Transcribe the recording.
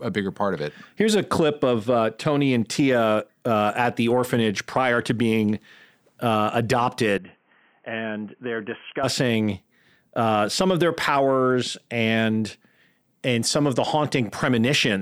a bigger part of it here's a clip of uh, tony and tia uh, at the orphanage prior to being uh, adopted and they're discussing uh, some of their powers and and some of the haunting premonitions